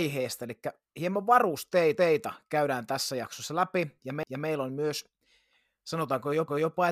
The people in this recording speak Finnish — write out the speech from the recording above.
aiheesta, eli hieman varusteita käydään tässä jaksossa läpi ja meillä on myös sanotaanko jopa,